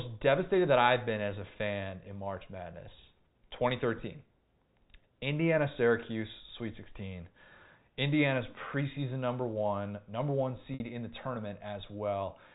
devastated that I've been as a fan in March Madness, 2013, Indiana, Syracuse, Sweet 16. Indiana's preseason number one, number one seed in the tournament as well.